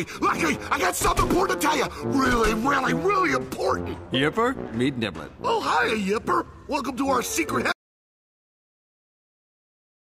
Lucky, I got something important to tell you. Really, really, really important. Yipper, meet Niblet. Oh, hi, Yipper. Welcome to our secret